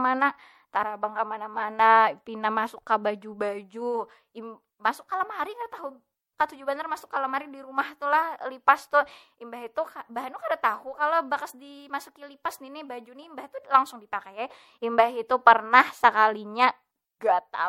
mana. Tarabang kamana- mana, pina masuk ka baju- baju. masuk ka lamari, kada tahu ketuju banar masuk ka lamari di rumah tu lah, lipas tu. Imbah itu bah anu kada tahu kalo bakas dimasuki lipas ni- ni baju nih. Imbah itu langsung dipakai ai. Imbah itu pernah sakalinya gatalan